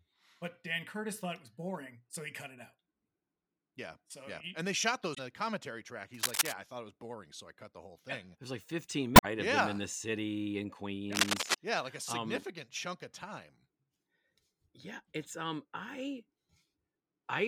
But Dan Curtis thought it was boring, so he cut it out. Yeah. So yeah, you, and they shot those the commentary track, he's like, "Yeah, I thought it was boring, so I cut the whole thing." It was like 15 right? Of yeah. them in the city in Queens. Yeah, like a um, significant um, chunk of time. Yeah, it's um, I, I